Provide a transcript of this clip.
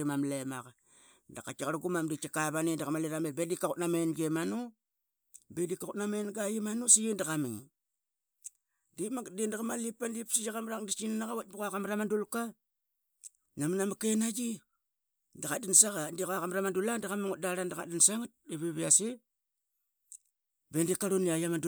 ama lemaqa dap qatagar guman de dav vanu ipa i dep qaqut namengi imanu sai ee da qaming. Dep mangat de qaqa mali rama dulqa vait samarama kenayi baqamura ma dul sava srapqi dagamon sangat iv i sai dqa mriaik and